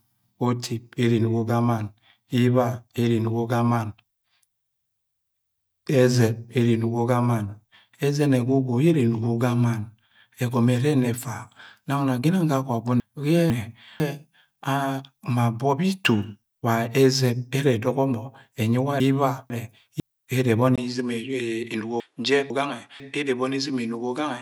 Utip ere enugo ga mann. Iba ere enugo ga mann. Ẹzẹb ere enugo ga mann. Ẹzẹn ẹgwugwun ere enugo ga mann ẹgọmọ ẹrẹ ẹna ẹfa. Nang na ginang ga Agwagune yẹ ma bọb yẹ ito wa ẹzẹb ẹrẹ ẹdụgọ ẹnyi warẹ. Iba ẹrẹ ẹbọni izɉm enugo gangẹ. Jẹbẹrẹ ẹbọni izɉm enugo gange.